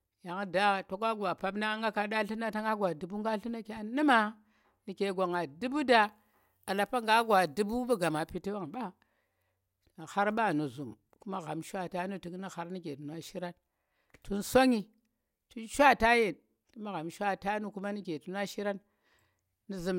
yang daa toka gwa pam nga kaɗa lluna tang gwa du̱pu̱ nga lluka numa nuke gwa nga du̱pu̱ mɓu da alapa nga gwadubu mbu gama piti mɓang mɓa, khar ɓa nu zu̱m tu̱ magham shwato nu nu̱ khar nu̱ke tu̱na shirang tu̱n songi tu̱n shwato yen tu̱ magham shwata nu kuma nu̱ke tu̱na shiran nu̱ zu̱mndi